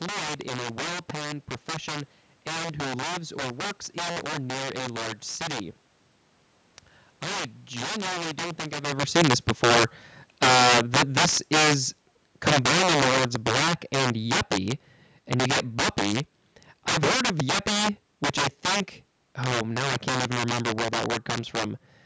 employed in a well paying profession and who lives or works in or near a large city. I genuinely don't think I've ever seen this before. Uh, that this is combining the words black and yuppie, and you get buppy. I've heard of yuppie, which I think oh now I can't even remember where that word comes from.